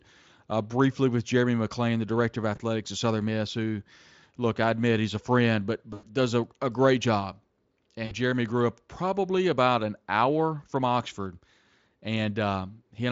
uh, briefly with Jeremy McClain, the director of athletics at Southern Miss, who, look, I admit he's a friend, but but does a, a great job and Jeremy grew up probably about an hour from Oxford. And uh, he and